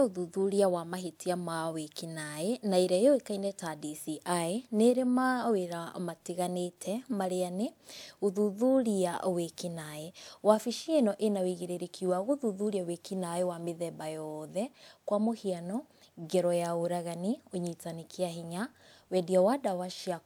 ũthuthuria wa mahĩtia ma wĩkinaĩ, na iria yoiĩkaine ta DCI, nĩrĩ mawĩra matiganĩte marĩa nĩ, guthuthuria wĩkinaĩ, wabici ĩno ina wĩigĩrĩrĩki wa gũthuthuria wĩkinaĩ wa mĩthemba yoothe, kwa mũhiano, ngero ya ũragani, ũnyitani kĩa hinya, wendia wa ndawa cia